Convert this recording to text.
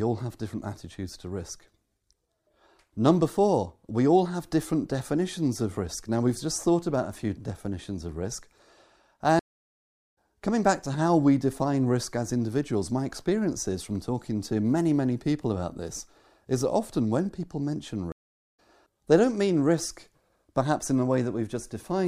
all have different attitudes to risk. Number four, we all have different definitions of risk. Now, we've just thought about a few definitions of risk. And coming back to how we define risk as individuals, my experience is from talking to many, many people about this is that often when people mention they don't mean risk perhaps in the way that we've just defined